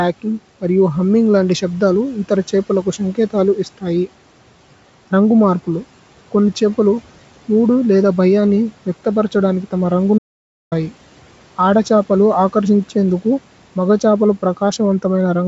Cracking humming ലന്ദി ശബ്ദലു ഇധര്। ഛേപലുക്കു സന്കേതലു ഇസ്തൈ രന്ഗുമര്പുലു കോന്നി। ഛേപലു മൂദു ലേധ ബയാനി വേക്ത പരഛദനി। തമ്മ രന്ഗുനു അദഛപലു ആകര്സിന്ഛേന്ദുകു। മഗഛപലു പ്രകാശവന്തമേന